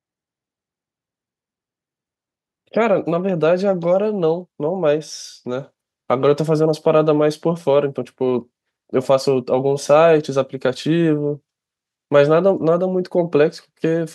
Cara, na verdade, agora não, não mais, né? Agora eu tô fazendo umas paradas mais por fora, então, tipo, eu faço alguns sites, aplicativo, mas nada, nada muito complexo, porque